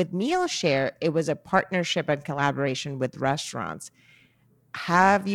with meal share, it was a partnership and collaboration with restaurants. Have you